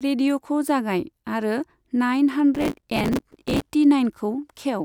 रेडिअखौ जागाय आरो nine hundred and eighty नाइनखौ खेव।